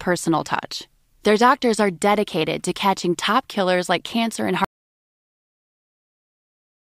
personal touch. Their doctors are dedicated to catching top killers like cancer and heart